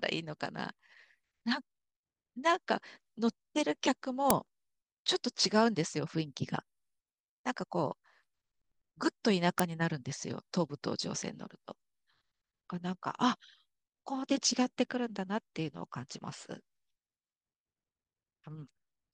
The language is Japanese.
らいいのかな。な、なんか乗ってる客もちょっと違うんですよ、雰囲気が。なんかこう、ぐっと田舎になるんですよ、東武東上線乗ると。あなんか、あ、ここで違ってくるんだなっていうのを感じます。うん。